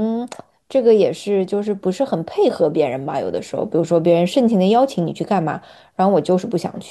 能这个也是就是不是很配合别人吧，有的时候，比如说别人盛情的邀请你去干嘛，然后我就是不想